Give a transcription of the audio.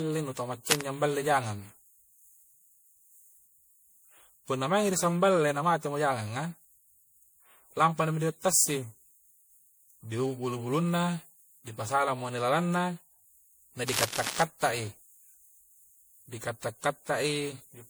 nu tau macca'ngi nyamballe' jangang'a punna maengi' di samballe' na matemo jangang'nga lampami ri diattassi' di hubbu' bulu-bulunna' dipasala' modelanna na di katta-katta'i, di katta-katta'i